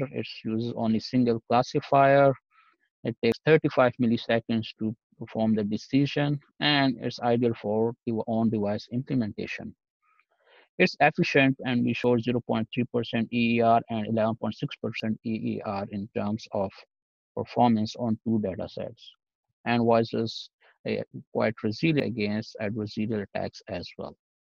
It uses only single classifier. It takes 35 milliseconds to perform the decision and it's ideal for your own device implementation. It's efficient and we show 0.3% EER and 11.6% EER in terms of performance on two data sets and was eh, quite resilient against adversarial attacks as well.